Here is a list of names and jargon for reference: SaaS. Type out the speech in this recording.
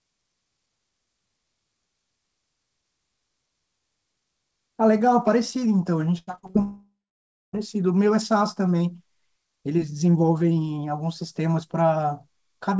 Ah, legal, parecido, então. A gente tá tocando parecido. O meu é SaaS também. Eles desenvolvem alguns sistemas para cadeia